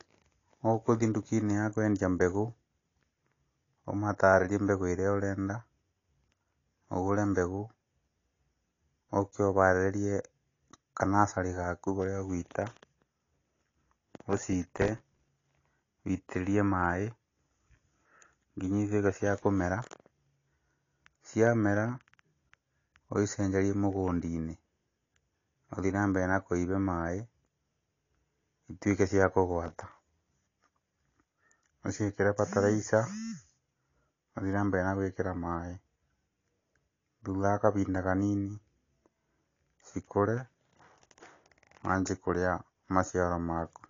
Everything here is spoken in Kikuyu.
Ũkũthi nduka-inĩ ya kwendia mbegũ, ũmatarĩrie mbegũ ĩrĩa ũrenda, ũgũre mbegũ, ũke ũbarĩrie kanacarĩ gaku karĩa ũguita, ũciite, ũitĩrĩrie maĩĩ, nginya ituĩke cia kũmera, ciamera ũcicenjerie mũgũndi-nĩ, ũthi na mbere na kũibe maĩ, ituĩke cia kũgwata, ũciĩkĩre bataraica, ũthi na mbere na gwĩkĩra maĩ, thutha wa kabinda kanini, cikũre wanji kũrĩa maciaro maku.